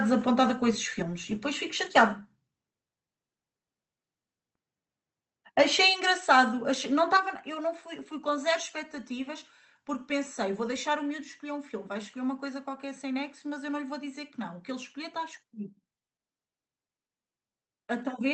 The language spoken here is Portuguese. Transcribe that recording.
desapontada com esses filmes e depois fico chateada. Achei engraçado, achei- não estava, eu não fui, fui com zero expectativas porque pensei, vou deixar o miúdo escolher um filme, vai escolher uma coisa qualquer sem nexo, mas eu não lhe vou dizer que não. O que ele escolher está escolhido. Ah, Talvez,